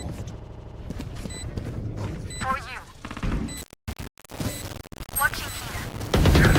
For you. Watching here.